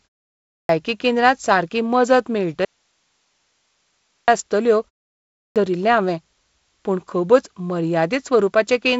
भलायकी केंद्रांत सारकी मजत मेळटली आसतल्यो धरिल्लें हावें. पूण खूबच मर्यादीत स्वरुपाचें केंद्र